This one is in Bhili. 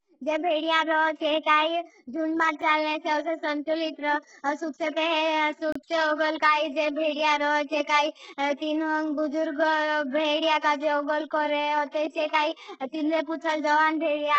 जो भेडिया रो चे काई। जुन्द माच जालने से उसे संतुलित्र सुप्से पहे। सुप्से ओगल काई जे भेडिया रो चे काई तीन बुजुर भेडिया का जे ओगल करे। अते चे काई तीन रे पुछल जवान भेडिया